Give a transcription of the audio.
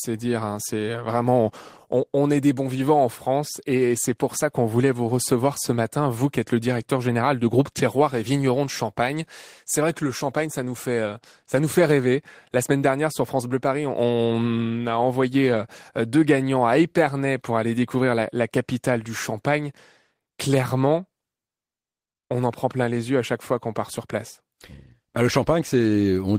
c'est dire, hein, c'est vraiment, on, est des bons vivants en France et c'est pour ça qu'on voulait vous recevoir ce matin, vous qui êtes le directeur général de groupe Terroir et Vignerons de Champagne. C'est vrai que le Champagne, ça nous fait, euh, ça nous fait rêver. La semaine dernière sur France Bleu Paris, on, a envoyé euh, deux gagnants à Épernay pour aller découvrir la, capitale du Champagne. Clairement, on en prend plein les yeux à chaque fois qu'on part sur place. Bah, le champagne, c'est, on